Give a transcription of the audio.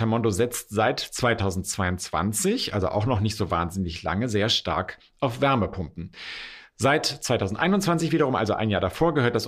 Termondo setzt seit 2022, also auch noch nicht so wahnsinnig lange, sehr stark auf Wärmepumpen. Seit 2021 wiederum, also ein Jahr davor, gehört das